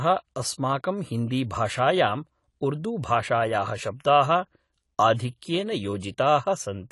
अस्माकं हिन्दि भाषायां उर्दु भाषायाः शब्दाः आधिक्येन योजिताः सन्ति